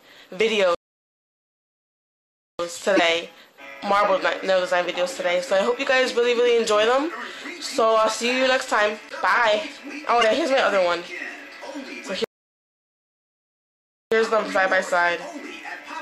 videos today. Marble nail design videos today. So I hope you guys really really enjoy them. So I'll see you next time. Bye. Oh yeah, here's my other one. So here's them side by side